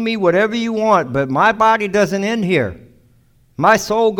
me, whatever you want, but my body doesn't end here. My soul